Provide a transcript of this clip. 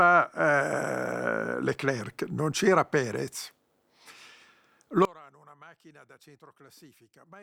eh, Leclerc, non c'era Perez, loro hanno una macchina da centro classifica, ma